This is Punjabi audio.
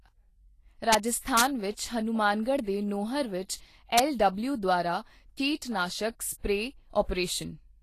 ਰਾਜਸਥਾਨ ਵਿੱਚ ਹਨੁਮਾਨਗੜ੍ਹ ਦੇ ਨੌਹਰ ਵਿੱਚ ਐੱਲਡਬਲਿਯਓੂ ਦੁਆਰਾ ਕੀਟਨਾਸ਼ਕ ਸਪਰੇਅ ਅਪਰੇਸ਼ਨ